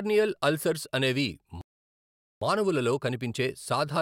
corneal ulcers అనేవి మానవులలో కనిపించే సాధారణ